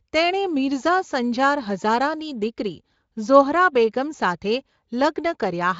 તેણે મિરઝા સંજાર હઝારાની દીકરી ઝોહરા બેગમ સાથે લગ્ન કર્યા